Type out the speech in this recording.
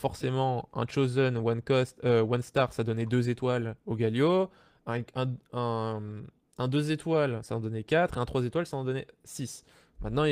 forcément, un Chosen, one, cost, one Star, ça donnait deux étoiles au Galio. un un 2 étoiles, ça en donnait 4, et un 3 étoiles, ça en donnait 6. Maintenant,